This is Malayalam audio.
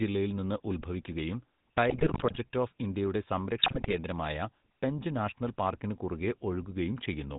ജില്ലയിൽ നിന്ന് ഉത്ഭവിക്കുകയും ടൈഗർ പ്രൊജക്റ്റ് ഓഫ് ഇന്ത്യയുടെ സംരക്ഷണ കേന്ദ്രമായ പെഞ്ച് നാഷണൽ പാർക്കിന് കുറുകെ ഒഴുകുകയും ചെയ്യുന്നു.